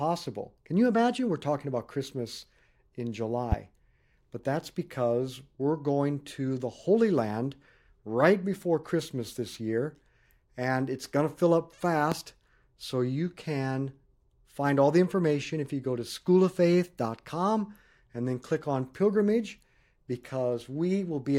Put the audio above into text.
possible. Can you imagine? We're talking about Christmas in July, but that's because we're going to the Holy Land right before Christmas this year, and it's going to fill up fast. So you can find all the information if you go to schooloffaith.com and then click on pilgrimage because we will be